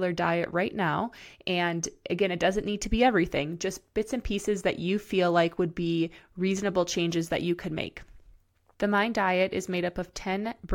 diet right now. And again, it doesn't need to be everything, just bits and pieces that you feel like would be reasonable changes that you could make. The Mind Diet is made up of 10